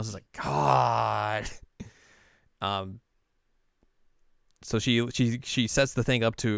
is like, God. Um. So she she she sets the thing up to